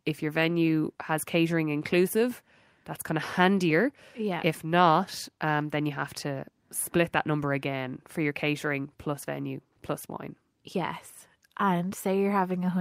If your venue has catering inclusive, that's kind of handier. Yeah. If not, um, then you have to split that number again for your catering plus venue plus wine. Yes. And say you're having